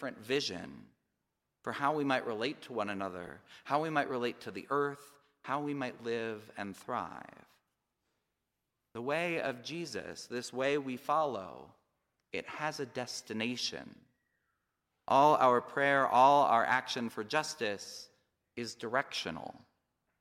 vision for how we might relate to one another, how we might relate to the earth, how we might live and thrive. The way of Jesus, this way we follow, it has a destination. All our prayer, all our action for justice is directional.